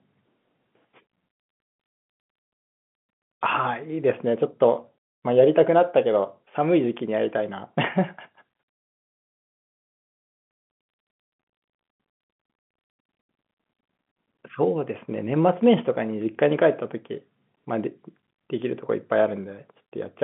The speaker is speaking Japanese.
ああ、いいですね。ちょっと、まあ、やりたくなったけど、寒い時期にやりたいな。そうですね。年末年始とかに実家に帰った時、まあ、で、できるとこいっぱいあるんで、ちょっとやっち